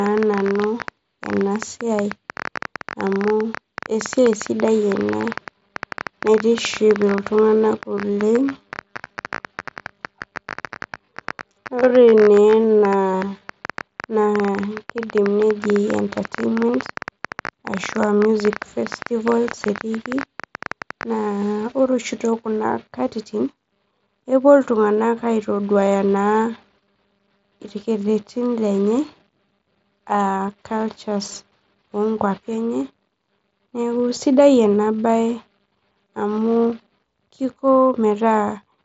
na nanu enasiai amu esiaia sidai ena naitiship ltunganak oleng ore na ena kidim neji entertainment ashu a music festival ettiki na ore oshi tokuna katitin epuo ltunganak aktaduaya irkererin lenye neaku sidai enabae amu kiko metaa